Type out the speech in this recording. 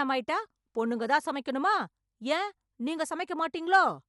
ஆயிட்ட பொண்ணுங்க தான் சமைக்கனுமா ஏன் நீங்க சமைக்கமாட்டீங்களோ